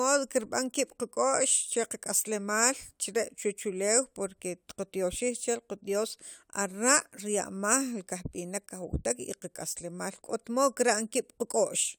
mod kirb'an ki'ab' qak'ox cha qak'aslemaal chire' chuwach uleew porque katyoxij chel qa Dios ara' riya'maj kajb'inek kajwa'katek y qak'aslemaal k'ot mod kirb'an kib' qak'o'x